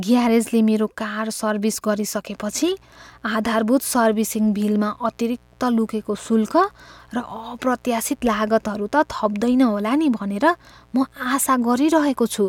ग्यारेजले मेरो car service गरिसकेपछि आधारभूत सर्भिसिङ बिलमा अतिरिक्त लुकेको शुल्क र अप्रत्याशित लागतहरू त थप्दैन होला नि भनेर म आशा गरिरहेको छु।